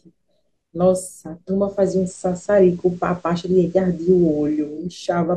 Nossa, a turma fazia um sassarico, a pasta de dente ardia o olho, inchava a